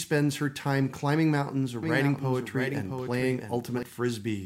spends her time climbing mountains, writing poetry, and playing Ultimate Frisbee.